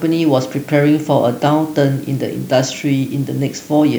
was preparing for a downturn in the industry in the next four